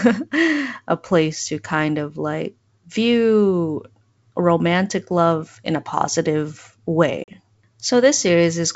a place to kind of like view romantic love in a positive way. So this series is